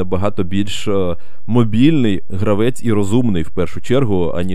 набагато більш е, мобільний гравець і розумний в першу чергу, аніж